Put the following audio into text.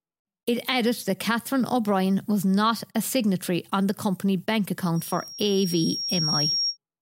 It added that Catherine O'Brien was not a signatory on the company bank account for AVMI.